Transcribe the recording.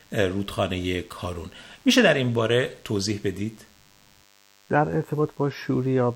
رودخانه کارون میشه در این باره توضیح بدید؟ در ارتباط با شوری آب